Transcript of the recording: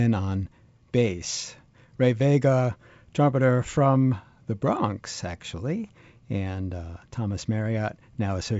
on bass. Ray Vega, trumpeter from the Bronx, actually, and uh, Thomas Marriott, now